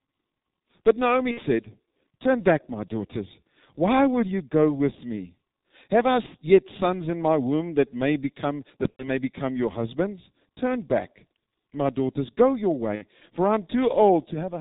But Naomi said, Turn back, my daughters. Why will you go with me? Have I yet sons in my womb that may become that may become your husbands? Turn back, my daughters, go your way, for I'm too old to have a